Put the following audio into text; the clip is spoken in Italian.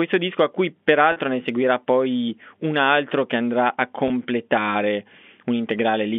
questo disco, a cui peraltro ne seguirà poi un altro che andrà a completare un integrale